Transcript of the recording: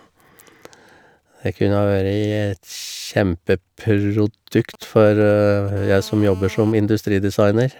Det kunne ha vøri et kjempeprodukt for jeg som jobber som industridesigner.